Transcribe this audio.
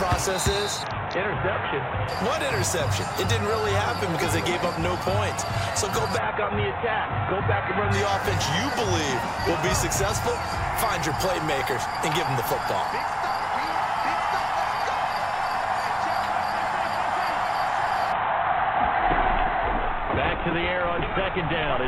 process is? Interception. What interception? It didn't really happen because they gave up no points. So go back on the attack. Go back and run the offense you believe will be successful. Find your playmakers and give them the football. to the air on second down. It's